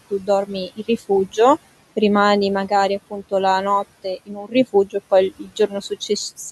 tu dormi in rifugio rimani magari appunto la notte in un rifugio e poi il il giorno successivo